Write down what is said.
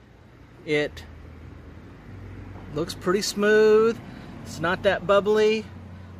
it looks pretty smooth. It's not that bubbly.